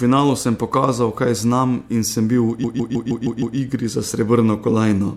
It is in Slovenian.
finalu sem pokazal, kaj znam, in sem bil v igri za srebrno kolajno.